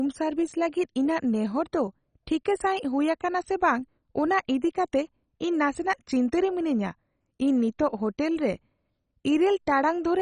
Service ᱞᱟᱹᱜᱤᱫ ᱤᱧᱟᱹᱜ ᱱᱮᱦᱚᱨ ᱫᱚ ᱴᱷᱤᱠᱟᱹ ᱥᱟᱹᱦᱤᱡ ᱦᱩᱭ ᱟᱠᱟᱱᱟᱥᱮ ᱵᱟᱝ ᱚᱱᱟ ᱤᱫᱤ ᱠᱟᱛᱮ ᱤᱧ ᱱᱟᱥᱮᱱᱟᱜ ᱪᱤᱱᱛᱟᱹ ᱨᱮ ᱢᱤᱱᱟᱹᱧᱟ ᱾ ᱤᱧ ᱱᱤᱛᱚᱜ ᱦᱳᱴᱮᱞ ᱨᱮ ᱘ ᱴᱟᱲᱟᱜ ᱫᱷᱚᱨᱮ